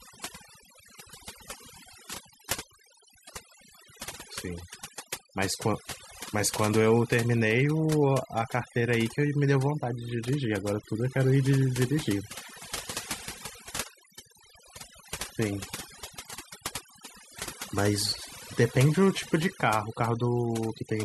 sim. Mas, quan- mas quando eu terminei o, a carteira aí que me deu vontade de dirigir. Agora tudo eu quero ir di- dirigindo. Sim. Mas depende do tipo de carro. O carro do que tem